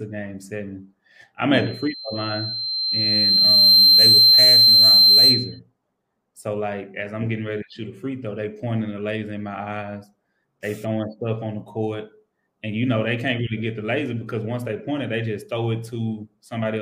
or game seven. I'm at the free throw line, and um, they was passing around a laser so like as I'm getting ready to shoot a free throw, they pointing the laser in my eyes, they throwing stuff on the court, and you know they can't really get the laser because once they point it, they just throw it to somebody